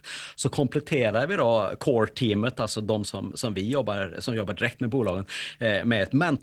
Så kompletterar vi då core-teamet, alltså de som, som vi jobbar, som jobbar direkt med bolagen, eh, med ett